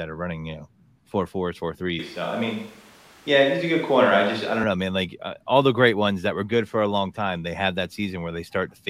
that are running, you know, four fours, four threes. So I mean, yeah, he's a good corner. I just I don't know, man. Like uh, all the great ones that were good for a long time, they have that season where they start to